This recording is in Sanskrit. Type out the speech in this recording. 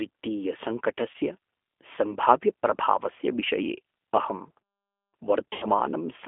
वित्तीयसङ्कटस्य सम्भाव्यप्रभावस्य विषये अहं वर्धमानं